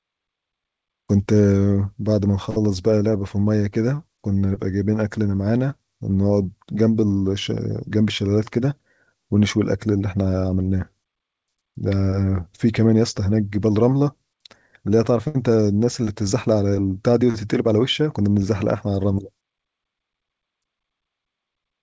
كنت آه، بعد ما نخلص بقى لعبة في المية كده كنا نبقى جايبين أكلنا معانا نقعد جنب الش... جنب الشلالات كده ونشوي الأكل اللي احنا عملناه ده في كمان يا اسطى هناك جبال رملة اللي هي تعرف انت الناس اللي بتتزحلق على البتاع دي وتتقلب على وشها كنا بنتزحلق احنا على الرملة